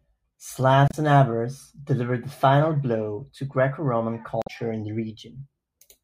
Slavs and Avars delivered the final blow to Greco-Roman culture in the region.